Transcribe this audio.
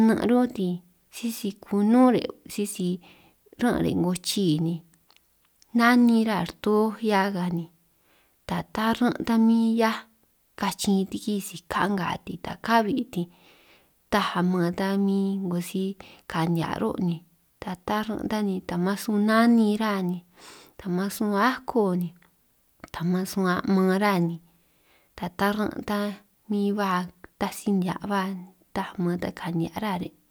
a'nan' rún' sisi kunun re' sisi ran' re' 'ngo chii nanin rár toj hia ka ni ta taran' ta min 'hiaj kachin' riki si ka'nga' ta kabi' ni, taj aman ta min 'ngo si ka nihia' ro' ni ta taran' ta man sun nanin rá ni man sun ako ni, ta man sun a'man rá ni ta taran' ta min ba ta si nihia' ba taj man ta ka nihia' rá re'.